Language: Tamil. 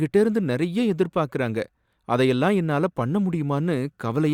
என்கிட்டேந்து நிறைய எதிர்பார்க்கிறாங்க அதயெல்லாம் என்னால பண்ண முடியுமான்னு கவலையா